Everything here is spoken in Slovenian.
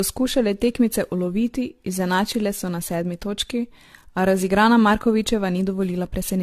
skušale tekmice uloviti, izenačile so na sedmi točki, a razigrana Markovičeva ni dovolila